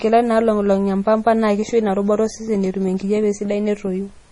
nkilanik naalogilog e pamba na keisho ina rubata osesen etum enkijiepe sidai netoi.